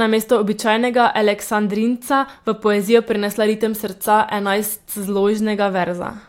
namesto običajnega aleksandrinca v poezijo prinesla ritem srca enajstzložnega verza.